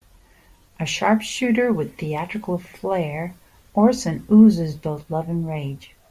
A sharpshooter with theatrical flair, Olson oozes both love and rage.